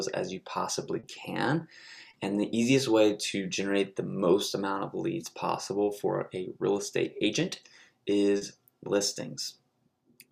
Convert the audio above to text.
as you possibly can. And the easiest way to generate the most amount of leads possible for a real estate agent is listings.